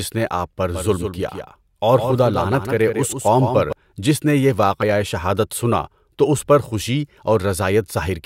جس نے آپ پر ظلم کیا اور خدا لعنت کرے اس قوم پر جس نے یہ واقعہ شہادت سنا تو اس پر خوشی و رضایت ظاہر